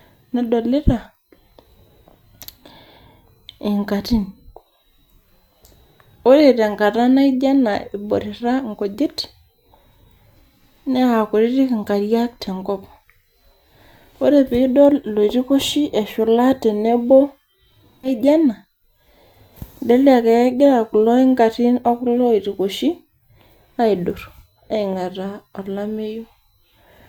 nadolita iinkati ore tenkara naijonena iborira nkujit na kutitik nkariak tenkop ore tenidol loitikoshi eshula tenebo nabo okulo oitiloshi aidur aingataa olameyu